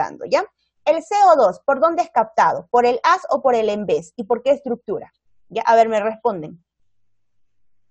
¿ya? El CO2, ¿por dónde es captado? ¿Por el as o por el en ¿Y por qué estructura? Ya, a ver, me responden.